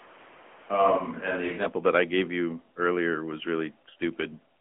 Um, and the example that I gave you earlier was really stupid.